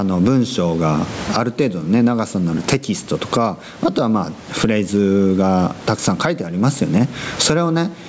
の文章がある程度の、ね、長さになるテキストとかあとはまあフレーズがたくさん書いてありますよね。それをね